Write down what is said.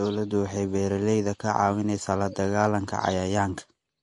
Dawladdu waxay beeralayda ka caawinaysaa la dagaalanka cayayaanka.